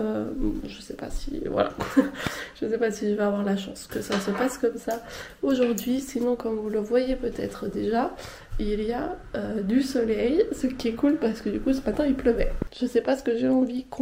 Euh, je sais pas si. Voilà. je sais pas si je vais avoir la chance que ça se passe comme ça aujourd'hui. Sinon, comme vous le voyez peut-être déjà, il y a euh, du soleil, ce qui est cool parce que du coup ce matin il pleuvait. Je sais pas ce que j'ai envie qu'on